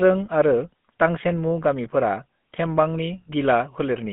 आरो तांछेनमु गामिफोरा थेम्बांनि गिला फोलेरनि।